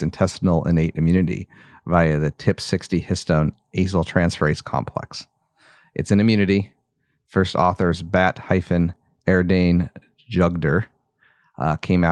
intestinal innate immunity, via the TIP60 histone transferase complex. It's an immunity. First authors Bat hyphen Erdane Jugder uh, came